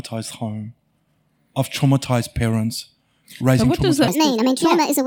traumatized home of traumatized parents. Raising so what does that mean? Kids. I mean, trauma yeah. is a